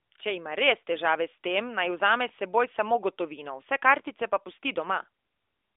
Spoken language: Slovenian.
Če ima res težave s tem, naj vzame s seboj samo gotovino, vse kartice pa pusti doma.